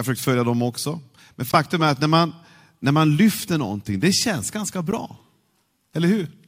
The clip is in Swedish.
försökt följa dem också. Men faktum är att när man, när man lyfter någonting, det känns ganska bra. Eller hur?